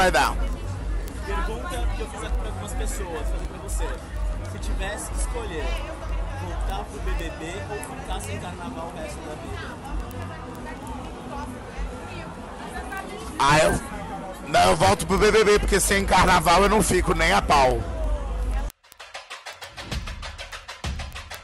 vai dar. Pergunta que eu fiz para algumas pessoas, fazer pra você se tivesse que escolher voltar pro BBB ou ficar sem carnaval o resto da vida? Ah, eu. Não, eu volto pro BBB, porque sem carnaval eu não fico nem a pau.